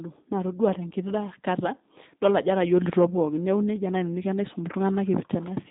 matoduaa tenkiti kata aajo etayiolito pookin. Niaku nejia naaji nanu aiko tenaisum iltung'anak aitumia